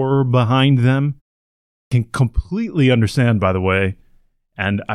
behind them. can completely understand, by the way, and